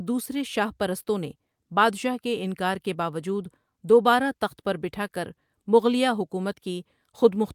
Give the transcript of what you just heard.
دوسرے شاہ پرستوں نے بادشاہ کے انکار کے باوجود دوبارہ تخت پر بٹھا کر مغلیہ حکومت کی خود